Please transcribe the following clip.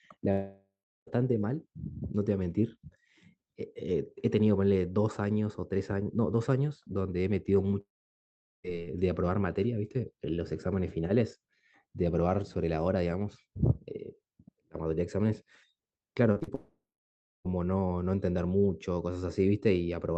La bastante mal, no te voy a mentir. Eh, eh, he tenido, ponle, dos años o tres años, no, dos años donde he metido mucho de, de aprobar materia, ¿viste? En los exámenes finales, de aprobar sobre la hora, digamos, eh, la mayoría de exámenes. Claro, como no, no entender mucho, cosas así, ¿viste? Y aprobar,